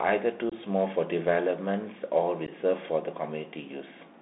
either too small for developments or reserved for the community use